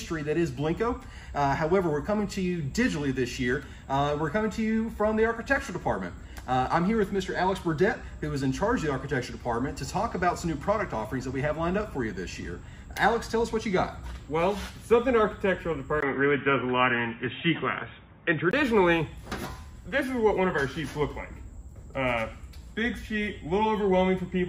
history that is Blinko. Uh, however, we're coming to you digitally this year. Uh, we're coming to you from the architecture department. Uh, I'm here with Mr. Alex Burdett, who is in charge of the architecture department, to talk about some new product offerings that we have lined up for you this year. Alex, tell us what you got. Well, something architectural department really does a lot in is sheet glass. And traditionally, this is what one of our sheets look like. Uh, big sheet, a little overwhelming for people,